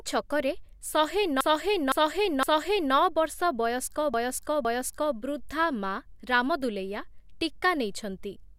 ଛକ ରେ ଶହେ ନଅ ବର୍ଷ ବୟସ୍କ ବୃଦ୍ଧା ମା ରାମଦୁଲୈୟା ଟିକା ନେଇଛନ୍ତି ।